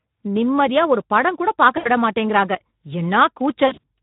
நிம்மதியா ஒரு படம் கூட பாக்க விட மாட்டேங்கிறாங்க, என்னா கூச்சல்.